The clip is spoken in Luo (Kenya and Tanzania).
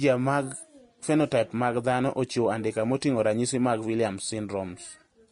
mar phenotype mag dhano ochiwo andika moting`o ranyisi mag Williams syndrome.